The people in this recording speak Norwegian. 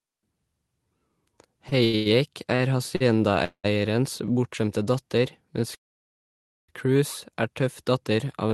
Hayek er haciendaeierens bortskjemte datter, mens Cruz er tøff datter av